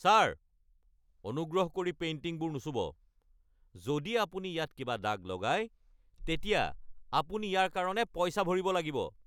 Sir, অনুগ্ৰহ কৰি পেইণ্টিংবোৰ নুচুব! যদি আপুনি ইয়াত কিবা দাগ লগায়, তেতিয়া আপুনি ইয়াৰ কাৰণে পইচা ভৰিব লাগিব।